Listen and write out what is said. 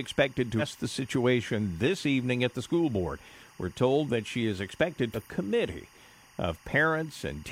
expected to address the situation this evening at the school board. We're told that she is expected a committee of parents and